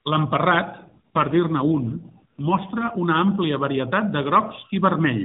L'emparrat, per dir-ne un, mostra una àmplia varietat de grocs i vermells.